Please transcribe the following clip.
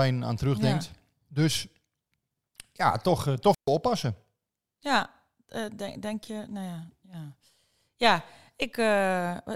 pijn aan terugdenkt. Dus ja, toch, eh, toch oppassen. Ja, eh, denk, denk, je, nou ja. Ja, ja ik,